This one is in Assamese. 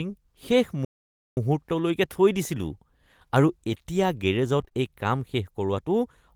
শেষ মুহূৰ্তলৈ থৈ দিছিলোঁ আৰু এতিয়া গেৰেজত এই কাম শেষ কৰোৱাটো